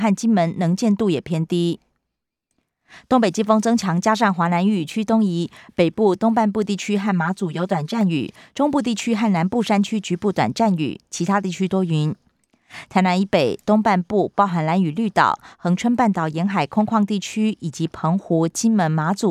和金门能见度也偏低。东北季风增强，加上华南雨区东移，北部、东半部地区和马祖有短暂雨，中部地区和南部山区局部短暂雨，其他地区多云。台南以北、东半部，包含蓝雨绿岛、恒春半岛沿海空旷地区，以及澎湖、金门、马祖，